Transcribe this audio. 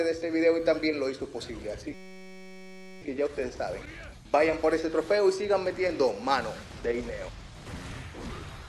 de este video y también lo hizo posible. Así que ya ustedes saben, vayan por ese trofeo y sigan metiendo mano de Ineo.